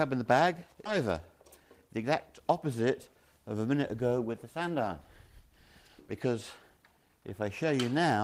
club in the bag driver, the exact opposite of a minute ago with the sand iron. Because if I show you now,